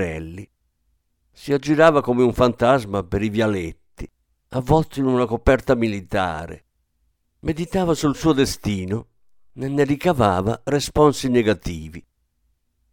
alberelli. Si aggirava come un fantasma per i vialetti avvolto in una coperta militare. Meditava sul suo destino e ne ricavava responsi negativi.